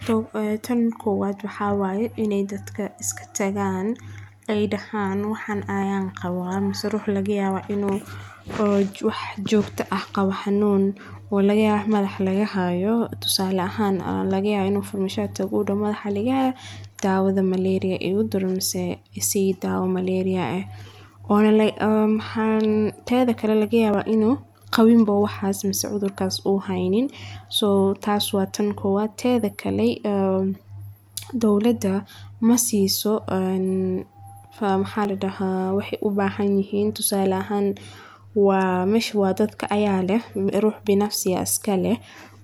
oo la kulma xadgudubyo badan oo ay ku jiraan maalgelin la’aan, dawooyin qaali ah oo aan macaamilka ahayn, shaqaale aan khibrad ku filan hayn, iyo nidaamyo caafimaad oo aan hufnaan, sidoo kale waxay u baahan yihiin inay ka shaqeeyaan shuruudo adag oo dawrismo iyo qaanuunyo isbedbeddelaya, waxayna la dagaallamaan musuqmaasuqyo dawadeed oo ay ku jiraan dawooyin la xado iyo isticmaalka dawooyin qalad, taa oo